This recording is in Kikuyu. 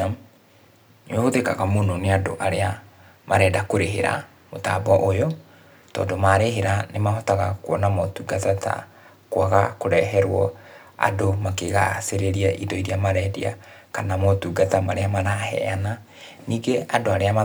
nĩũhũthĩkaga mũno nĩ andũ arĩa marenda kũrĩhĩra mũtambo ũyũ, tondũ marĩhĩra nĩmahotaga kuona motungata ta, kwaga kũreherũo andũ makĩgacĩrĩria indo iria marendia, kana motungata marĩa maraheana. Ningĩ andũ arĩa